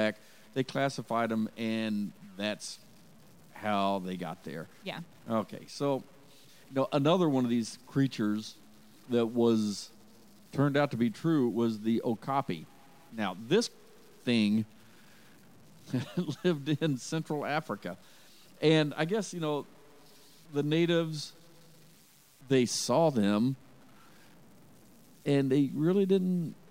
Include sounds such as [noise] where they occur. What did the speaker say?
back, they classified them, and that's how they got there. Yeah. Okay, so you know another one of these creatures that was turned out to be true was the okapi. Now this thing [laughs] lived in Central Africa, and I guess you know the natives they saw them and they really didn't.